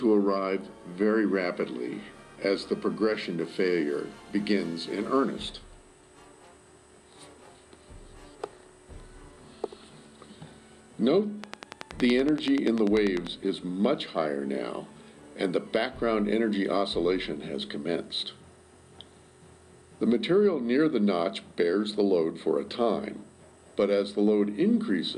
to arrive very rapidly as the progression to failure begins in earnest. Note the energy in the waves is much higher now and the background energy oscillation has commenced. The material near the notch bears the load for a time, but as the load increases,